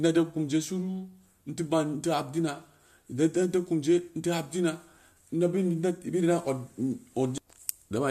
nabe kumje siruu, nteu ban, nteu haɓdina, gbeu teung-teung kumje, nteu habdina, ina bin neu pad bid iran od, gam